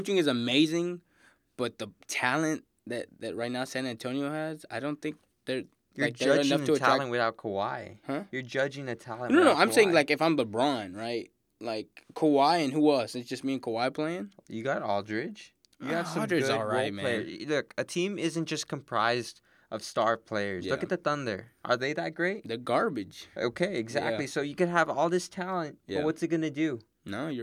is amazing, but the talent that, that right now San Antonio has, I don't think they're you're like, judging enough the to talent without Kawhi. Huh? You're judging the talent. No, no, I'm saying like if I'm LeBron, right? Like Kawhi and who else? It's just me and Kawhi playing. You got Aldridge. You have some good all right, role players. Look, a team isn't just comprised of star players. Yeah. Look at the Thunder. Are they that great? They're garbage. Okay, exactly. Yeah. So you could have all this talent, yeah. but what's it gonna do? No, you're